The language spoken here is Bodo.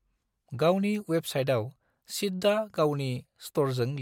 गावनि वेबसाइटआव सिद्दा गावनि स्टोरजों